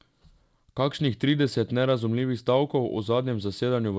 Kakšnih trideset nerazumljivih stavkov o zadnjem zasedanju